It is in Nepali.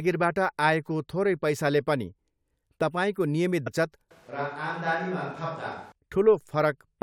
जागिरबाट आएको थोरै पैसाले पनि तपाईँको नियमित बचत र आम्दानीमा थप्दा ठुलो फरक